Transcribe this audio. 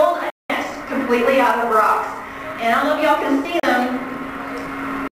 a nest completely out of rocks. And I don't know if y'all can see them,